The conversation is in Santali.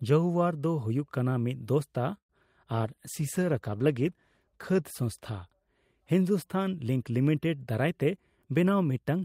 ᱡᱟᱣᱭᱟᱨ ᱫᱚ ᱦᱩᱭᱩᱜ ᱠᱟᱱᱟ ᱢᱤᱫ ᱫᱚᱥᱛᱟ ᱟᱨ ᱥᱤᱥᱟ ᱨᱟᱠᱟᱵ ᱞᱟᱹᱜᱤᱫ ᱠᱷᱟᱹᱫ ᱥᱚᱝᱚᱥᱛᱷᱟ ᱦᱤᱱᱫᱩᱥᱛᱷᱟᱱ ᱡᱤᱝᱠ ᱞᱤᱢᱤᱴᱮᱰ ᱫᱟᱨᱟᱭᱛᱮ ᱵᱮᱱᱟᱣ ᱢᱤᱫᱴᱟᱝ